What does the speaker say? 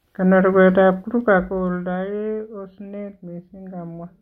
"Konorwetab Kruger ko oldo yee osneet missing,"kamwa